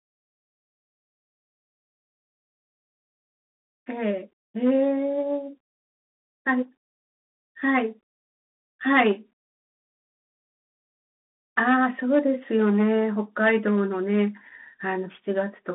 ええ、ええ、はい、はい、はい。ああ、そうですよね。北海道のね、あの、7月と